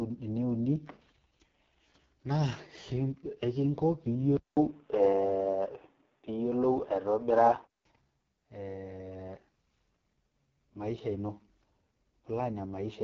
eneuni, na ekinko piyiolou eh piyiolou aitobira eh maisha ino. Plan emaisha